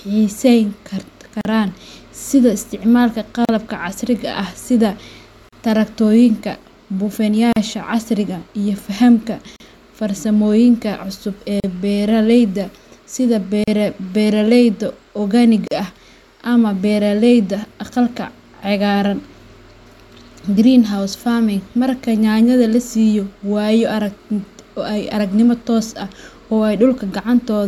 xiisayn karaan, sida isticmaalka qalabka casriga ah sida taraktooyinka, buufiyeyaasha casriga ah iyo fahamka farsamooyinka cusub ee beeralayda sida beeraleyda organicga ah ama beeraleyda aqalka cagaaran ee greenhouse farming. Marka yanyada la siiyo waayo aragnimo toos ah oo ay dhulka gacantooda